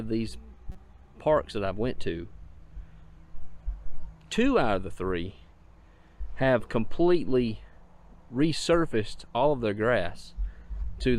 of these parks that I've went to two out of the three have completely resurfaced all of their grass to